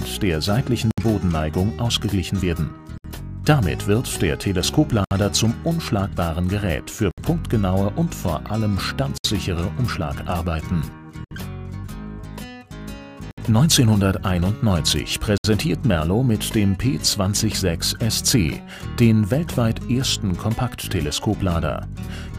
der seitlichen Bodenneigung ausgeglichen werden. Damit wird der Teleskoplader zum unschlagbaren Gerät für punktgenaue und vor allem standsichere Umschlagarbeiten. 1991 präsentiert Merlo mit dem p 26 SC den weltweit ersten Kompaktteleskopladder.